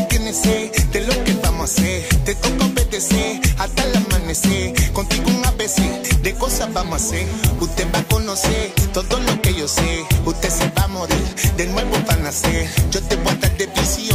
tienes Contigo un ABC de cosas vamos a hacer. Usted va a conocer todo lo que yo sé. Usted se va a morir, de nuevo va a nacer. Yo te voy a dar de vicio